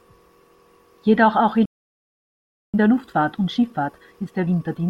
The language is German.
Jedoch auch in der Luftfahrt und Schifffahrt ist der Winterdienst